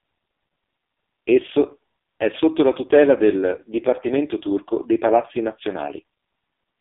Esso è sotto la tutela del "Dipartimento Turco dei Palazzi Nazionali".